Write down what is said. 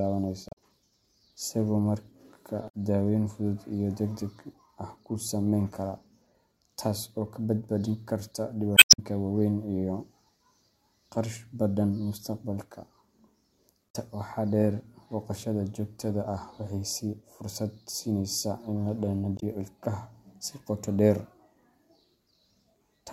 billaabanaysa, isagoo markaa daawayn fudud iyo degdeg ah kuu samayn kara, taas oo kaa badbaadin karta dhibaatooyin waaweyn iyo kharash badan mustaqbalka. Intaa waxaa dheer, booqashada joogtada ah waxay fursad siinaysaa in la nadiifiyo ilkaha si qoto dheer,